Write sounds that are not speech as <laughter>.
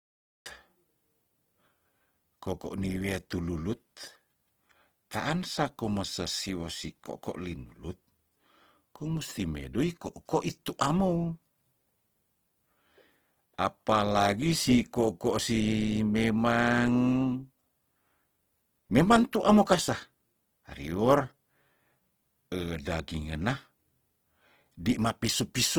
tululut koko niwea tululut taan sako mese siwo sikoko linlalut komusti medoi koko itu amou apa lagi si koko si memang memang tu amo kasah rior <hesitation> dagng ngena di ma pisu- pisul